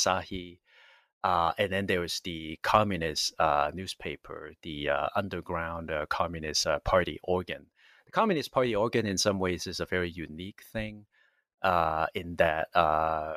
Asahi uh, and then there was the communist uh, newspaper, the uh, underground uh, communist uh, party organ. The communist party organ, in some ways, is a very unique thing uh, in that the